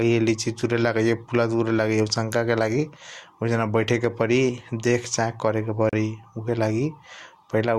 लागैया लीची तूरे लगाइयाँ फूल तूरे लागैया आउसनक के लगी । उआजन बैठे के पारी देखा चक करेक परी उहरलगी उजान